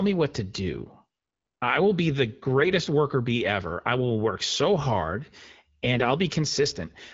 me what to do. I will be the greatest worker bee ever. I will work so hard and I'll be consistent